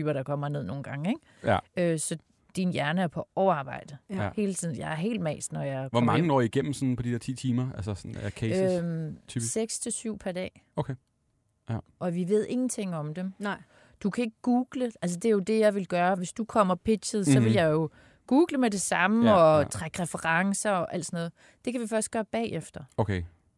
der kommer ned nogle gange, ikke? Ja. Øh, så din hjerne er på overarbejde ja. hele tiden. Jeg er helt mas, når jeg Hvor mange hjem. når I igennem sådan på de der 10 timer? Altså sådan er cases? Øhm, typisk? 6 til 7 per dag. Okay. Ja. Og vi ved ingenting om dem. Nej. Du kan ikke google. Altså det er jo det, jeg vil gøre. Hvis du kommer pitchet, mm-hmm. så vil mhm. jeg jo google med det samme ja, og ja. trække referencer og alt sådan noget. Det kan vi først gøre bagefter. Okay.